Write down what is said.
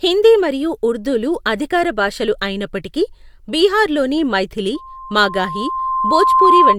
హిందీ మరియు ఉర్దూలు అధికార భాషలు అయినప్పటికీ, బీహార్లోని మైథిలి, మాగాహి, భోజ్పురి